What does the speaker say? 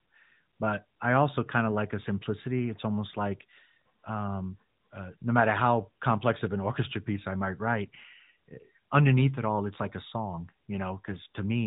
but I also kind of like a simplicity. It's almost like um, uh, no matter how complex of an orchestra piece I might write, underneath it all, it's like a song, you know, because to me,